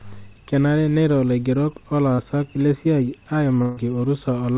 Kenare neiro laigerok olaasak lesiai aimaki orusa